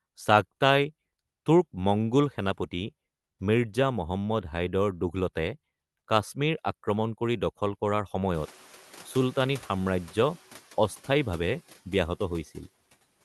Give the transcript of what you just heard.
চাগটাই তুৰ্ক-মঙ্গোল সেনাপতি মিৰ্জা মহম্মদ হাইদৰ দুঘলতে কাশ্মীৰ আক্ৰমণ কৰি দখল কৰাৰ সময়ত চুলতানী সাম্ৰাজ্য অস্থায়ীভাৱে ব্যাহত হৈছিল।